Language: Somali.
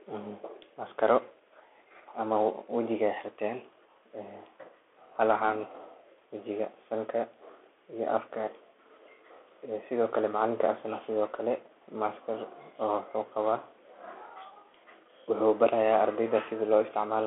maskaro ama wajiga ayeey xirteen, halaha wajiga sanka iyo afka, sido kale macalinka asagana maskar ayuu qabaa, wuxuu baraya ardeyda sida loo isticmaali